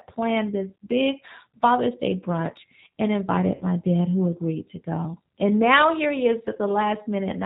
planned this big Father's Day brunch and invited my dad, who agreed to go. And now here he is at the last minute